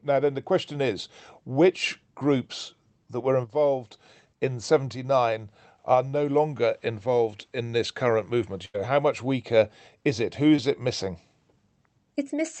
now then the question is which groups that were involved in 79 are no longer involved in this current movement? You know, how much weaker is it? Who is it missing? It's